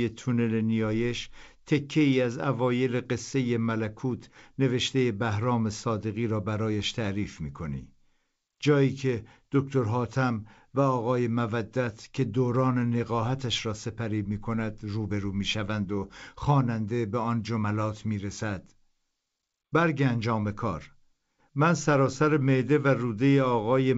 تونل نیایش تکه ای از اوایل قصه ملکوت نوشته بهرام صادقی را برایش تعریف میکنی. جایی که دکتر حاتم و آقای مودت که دوران نقاهتش را سپری می کند روبرو می شوند و خواننده به آن جملات می رسد. برگ انجام کار من سراسر معده و روده آقای